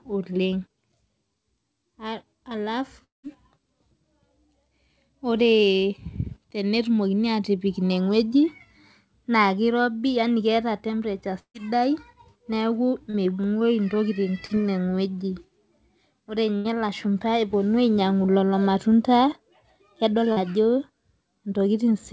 oleng. alafu ore tenetumokini aatipik ine ng'ueji naa kirobi yaani keeta temperature sidai, neeku menguoyu ntokitin teine ng'ueji. ore ninye lashumpa epuonu ainyiangu lelo matunda kedol ajo ntokitin